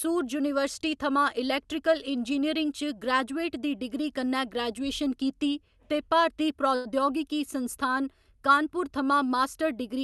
Mysore university थमां electrical engineering च graduate दी डिग्री कन्नै ग्रेजुएशन कीती ते भारती प्रौद्योगिकी संस्थान कानपुर थमां मास्टर डिग्री